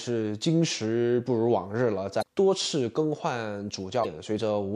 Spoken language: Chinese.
是今时不如往日了，多次更换主教练，随着吴